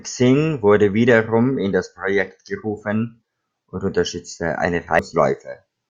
Xing wurde wiederum in das Projekt gerufen und unterstützte eine Flussläufe.